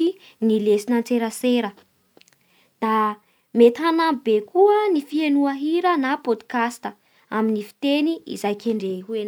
ny lesona antserasera. Da mety hanampy koa ny fihenoa hira na podcast amin'ny fiteny izay kendre ho